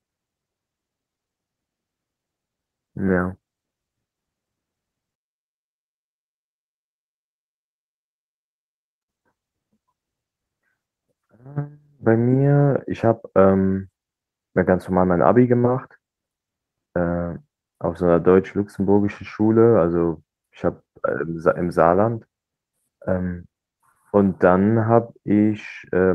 ja. Ähm, Bei mir, ich habe ähm, ja, ganz normal mein Abi gemacht, äh, auf so einer deutsch-luxemburgischen Schule, also ich habe äh, im Sa- im Saarland. Ähm, und dann habe ich äh,